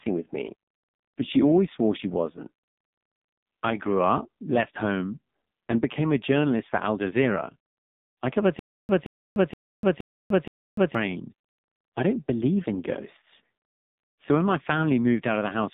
with me, but she always swore she wasn't. I grew up, left home, and became a journalist for Al Jazeera. I cover things Ukraine. I don't believe in ghosts. So when my family moved out of the house